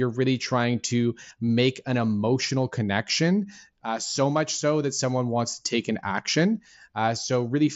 you're really trying to make an emotional connection, uh, so much so that someone wants to take an action. Uh, so, really